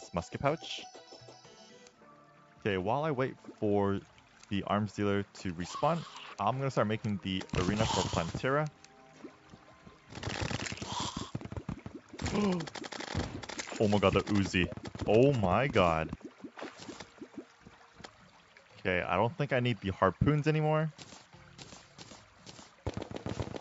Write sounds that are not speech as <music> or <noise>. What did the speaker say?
Musket Pouch. Okay, while I wait for the arms dealer to respawn. I'm going to start making the arena for Plantera. <gasps> oh my god, the Uzi. Oh my god. Okay, I don't think I need the harpoons anymore.